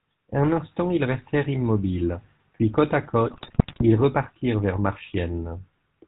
Un instant, ils restèrent immobiles ; puis, côte à côte, ils repartirent vers Marchiennes.